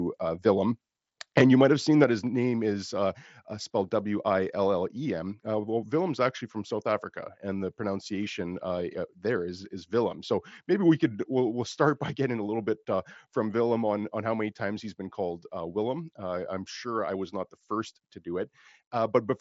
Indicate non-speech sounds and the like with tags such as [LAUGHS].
Willem. And you might have seen that his name is uh, uh, spelled W I L L E M. Uh, well, Willem's actually from South Africa, and the pronunciation uh, uh, there is is Willem. So maybe we could we'll, we'll start [LAUGHS] by getting a little bit uh, from Willem on on how many times he's been called Willem. I'm sure I was not the first to do it, uh, but before